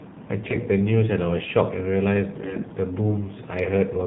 I checked the news and I was shocked and realised that the booms I heard were